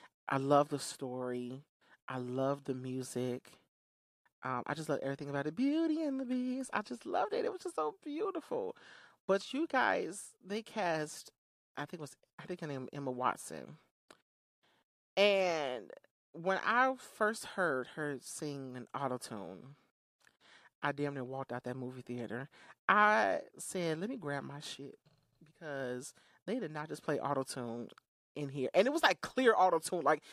I love the story. I love the music. Um, I just love everything about it. Beauty and the Beast. I just loved it. It was just so beautiful. But you guys, they cast. I think was I think her name Emma Watson. And when I first heard her sing an auto tune, I damn near walked out that movie theater. I said, "Let me grab my shit," because they did not just play auto tune in here, and it was like clear auto tune. Like